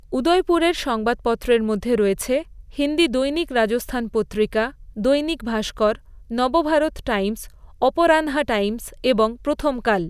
উদয়পুরের সংবাদপত্রের মধ্যে রয়েছে হিন্দি দৈনিক রাজস্থান পত্রিকা, দৈনিক ভাস্কর, নবভারত টাইমস, অপরানহা টাইমস এবং প্রথমকাল।